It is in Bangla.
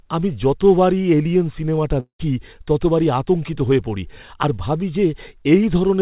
আমি যতবারই "এলিয়েন" সিনেমাটা দেখি, ততবারই আতঙ্কিত হয়ে পড়ি আর ভাবি যে এই ধরনের